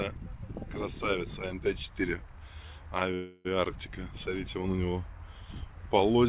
Да, красавица АНТ-4. Авиарктика. Смотрите, вон у него полозья